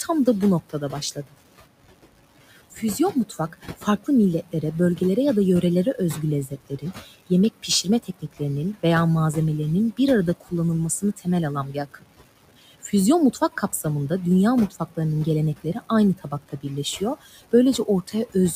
tam da bu noktada başladı. Füzyon mutfak, farklı milletlere, bölgelere ya da yörelere özgü lezzetlerin, yemek pişirme tekniklerinin veya malzemelerinin bir arada kullanılmasını temel alan bir akım. Füzyon mutfak kapsamında dünya mutfaklarının gelenekleri aynı tabakta birleşiyor, böylece ortaya özgün